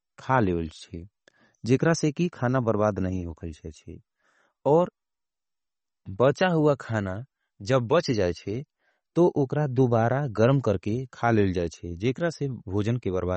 खा लेल जाए, जेकरा से कि खाना बरबाद नहीं हो खेल जाए। और बचा हुआ खाना जब बच जाएँ तो उकरा दुबारा गरम करके खा लेल जाए, जेकरा से भोजन के बरबादी